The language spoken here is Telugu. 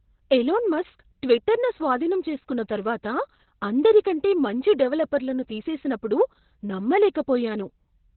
ఎలోన్ మస్క్ ట్విట్టర్ను స్వాధీనం చేసుకున్న తర్వాత అందరికంటే మంచి డెవలపర్లను తీసేసినప్పుడు నమ్మలేక పోయాను.